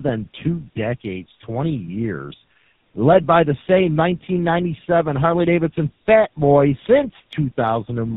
than two decades, 20 years. Led by the same 1997 Harley Davidson Fat Boy since 2001,